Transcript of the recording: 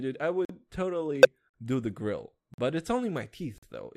dude. I would totally do the grill. But it's only my teeth though.